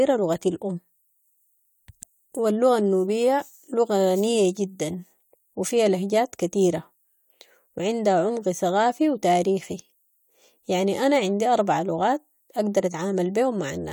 لغتي الام و اللغة النوبية لغة غنية جدا و فيها لهجات كتيرة و عندها عمق ثقافي و تاريخي، يعني انا عندي اربعة لغات اقدر اتعامل بيهم مع